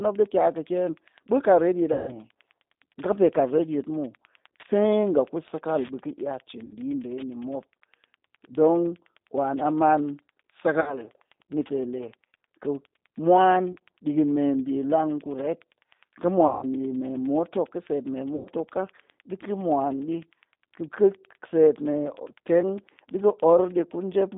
mop kyaa kɨkyen ɓe kɨ kat retyit ne, nga pe kat retyit muw, se nga ku sakal ɓe ka iya cin ɓiiɗe ni mop don kwan a man sakal ni pe le kɨ mwan ɗikɨn me ɓi mwan kuret kɨ mwan ɗikɨn me moto kɨ set me moto ka, ɗikɨ mwan ɗi kɨ kɨset me teng ɗikɨ orr ɗi ku njep